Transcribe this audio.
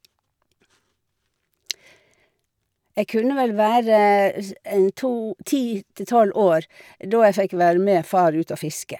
Jeg kunne vel være s en to ti til tolv år da jeg fikk være med far ut og fiske.